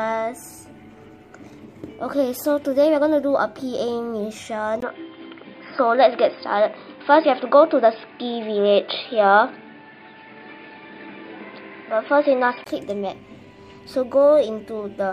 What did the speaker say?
Okay, so today we're gonna do a PSA mission. So let's get started. First, you have to go to the ski village here. But first you must click the map. So go into the